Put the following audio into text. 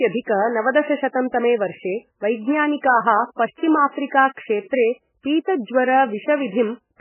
नवदशशतं तमे वर्षे, वैज्ञानिकाः पश्चिमाफ्रिकाक्षेत्रे पीतज्वरविषविधिं